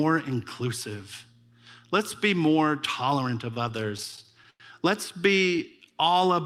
inclusive. Let's be more tolerant of others. Let's be all